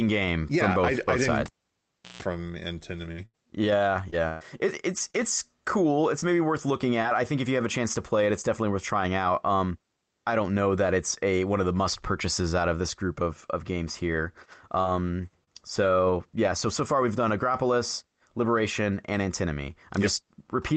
game yeah, from both, I, both I didn't sides. from Antinomy. Yeah, yeah, it, it's it's cool. It's maybe worth looking at. I think if you have a chance to play it, it's definitely worth trying out. Um, I don't know that it's a one of the must purchases out of this group of of games here. Um, so yeah, so so far we've done Agropolis, Liberation, and Antinomy. I'm yep. just repeating